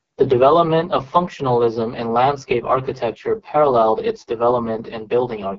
The development of functionalism in landscape architecture paralleled its development in building